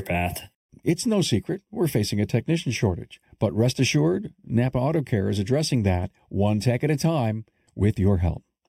path. It's no secret we're facing a technician shortage, but rest assured, Napa Auto Care is addressing that one tech at a time with your help.